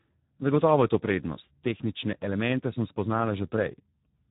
Zagotovo je to prednost, tehnične elemente sem spoznala že prej.